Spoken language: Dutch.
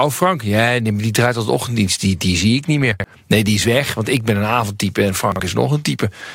oh Frank, ja, die draait als ochtenddienst, die, die zie ik niet meer. Nee, die is weg, want ik ben een avondtype en Frank is nog een type.